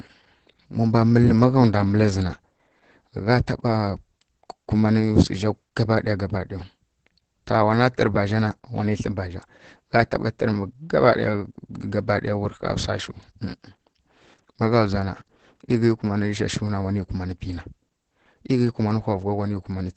ma mbwa mǝllǝ ma gha wda mǝlla zǝna gha taɓa kumanǝ ˈsuzja gabaɗaya gabaɗayau ta wana tǝrǝ bazja na wani tlǝ bazja gha taɓa tǝrǝ́ bǝ gabaɗay gabaɗaya wurǝ haa wsashu em em ma gha wza na mi ghi kumani shashua wani kumani pina ei ghi kumanǝ havughau wani kumani